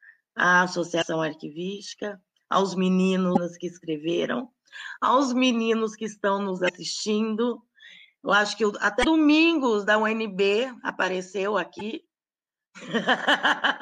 à Associação Arquivística, aos meninos meninas que escreveram, aos meninos que estão nos assistindo. Eu acho que até Domingos da UNB apareceu aqui.